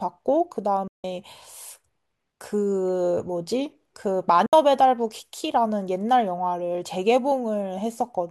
받고, 그 다음에 그, 뭐지? 그 마녀배달부 키키라는 옛날 영화를 재개봉을